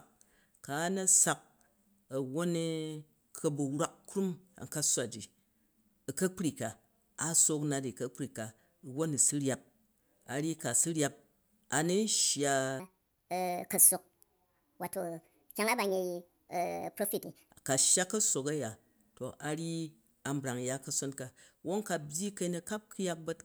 ku ana̱ sak wwon ku a̱ bu̱ wrak krum an kasuwaji, u ka̱kpri ka a sook nat i u̱ ka̱kpri ka, wwon u̱ su ryap, ka su ryap, a̱ nun shya ka̱ssok, wato kyang a ba n yei profit ni, ka shya ka̱ssok a̱ya a ryyi an brang ya ka̱son kawwon ka̱ byyi ka a̱yin a̱ kap bat